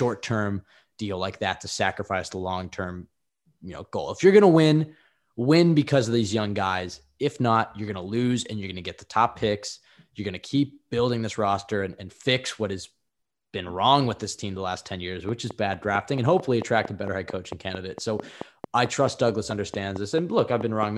short term deal like that to sacrifice the long term, you know, goal. If you're going to win, win because of these young guys. If not, you're going to lose, and you're going to get the top picks you're going to keep building this roster and, and fix what has been wrong with this team the last 10 years, which is bad drafting and hopefully attract a better head coaching candidate. So I trust Douglas understands this. And look, I've been wrong